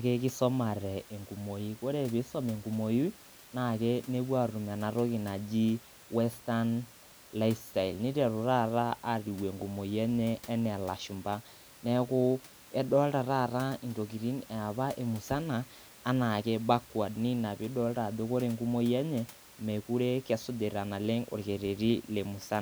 ake kisumate enkumoi, ore pee isumi enkumoi naa kepuo aatum ena toki naji western lifestyle, niteru taata aajing enkumoi enye anaa lashumpa, neeku kedooldta taa ntokitin ye apa emusana, anaa kimakua naa ina pee idolta ajo ore enkumoi eenye meekure kesujita naleng orkereti ee musana.